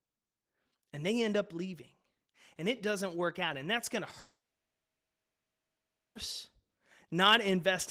And they end up leaving. And it doesn't work out. And that's going to worse? Not investing